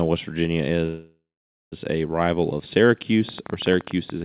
West Virginia is a rival of Syracuse, or Syracuse is